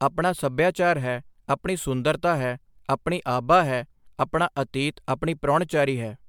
ਆਪਣਾ ਸੱਭਿਆਚਾਰ ਹੈ, ਆਪਣੀ ਸੁੰਦਰਤਾ ਹੈ, ਆਪਣੀ ਆਭਾ ਹੈ, ਆਪਣਾ ਆਤਿਥਯ ਆਪਣੀ ਪ੍ਰਾਹੁਣਚਾਰੀ ਹੈ।